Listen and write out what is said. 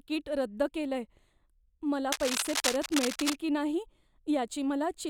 Ticket रद्द केलंय. मला पैसे परत मिळतील की नाही याची मला